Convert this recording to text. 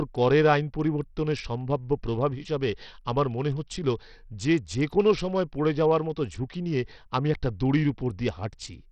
করের আইন পরিবর্তনের সম্ভাব্য প্রভাব হিসেবে আমার মনে হচ্ছিল যে যেকোনও সময় পড়ে যাওয়ার মতো ঝুঁকি নিয়ে আমি একটা দড়ির উপর দিয়ে হাঁটছি।